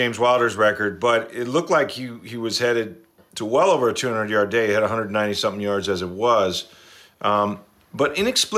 James Wilder's record. But it looked like he he was headed to well over a 200 yard day. He had 190 something yards as it was. Um, but